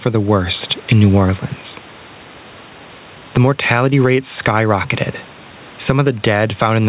for the worst in New Orleans. The mortality rate skyrocketed. Some of the dead found in